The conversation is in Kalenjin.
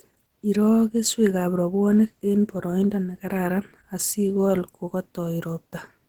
Iroo keswekab rabwonik eng boroindo nekararan asikol kokotoi robta